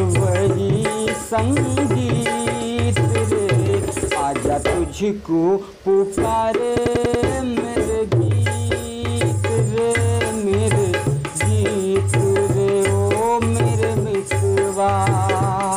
वही संगीत रे आजा तुझको पुकारे मेरे गीत रे मेरे